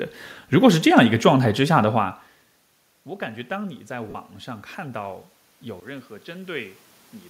的。如果是这样一个状态之下的话，我感觉当你在网上看到有任何针对你